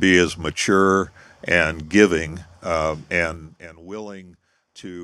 be as mature and giving uh, and and willing to